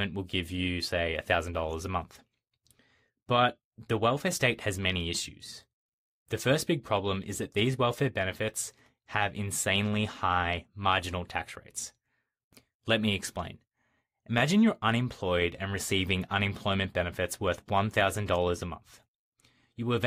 will give you, say, $1,000 a month. But the welfare state has many issues. The first big problem is that these welfare benefits have insanely high marginal tax rates. Let me explain. Imagine you're unemployed and receiving unemployment benefits worth $1,000 a month. You will